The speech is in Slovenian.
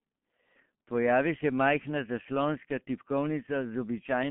Pojavi se majhna zaslonska tipkovnica z običajno